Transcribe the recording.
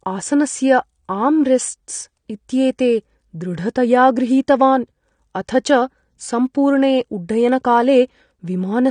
आसनस्य armrests इत्येते दृढतया गृहीतवान् अथ च सम्पूर्णे उड्डयनकाले विमानस्य